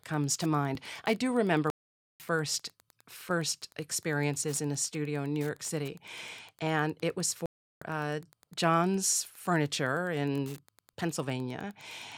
comes to mind. I do remember first first experiences in a studio in New York City, and it was for uh, John's Furniture in Pennsylvania,